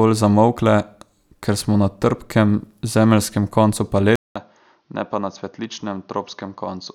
bolj zamolkle, ker smo na trpkem, zemeljskem koncu palete, ne pa na cvetličnem, tropskem koncu.